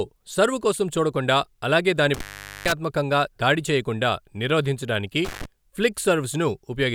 serve కోసం చూడకుండా, అలాగే దానిపై నిర్ణయాత్మకంగా దాడి చేయకుండా నిరోధించడానికి ఫ్లిక్ సర్వ్స్ను